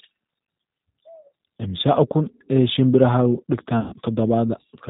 immisa ukun ayay shinbirahaagu dhigtaan toddobaad kasta